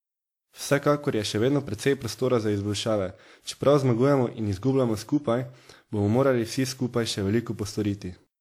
Vsekakor je še vedno precej prostora za izboljšave, čeprav zmagujemo in izgubljamo skupaj, bomo morali vsi skupaj še veliko postoriti.